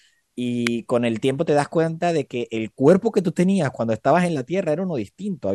y con el tiempo te das cuenta de que el cuerpo que tú tenías cuando estabas en la Tierra era uno distinto,